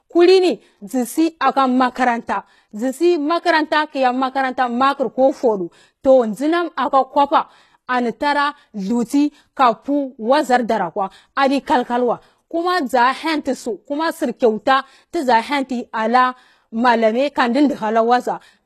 Kulini tsu si aka makaranta, makaranta ku-a makur, ko fada, tsinam akwa kwaba ana dara, ani dunam a barapu wazartara kwa, ado kalkalwa, kuma tsa hentisu hentikala kanti dihila